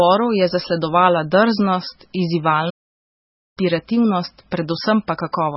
izboru je zasledovala drznost, izzivalnost, inspirativnost, predvsem pa